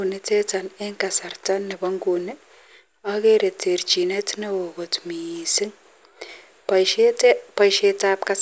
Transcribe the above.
neuniteton en kasariagere terchinet neon kot mising baishet ab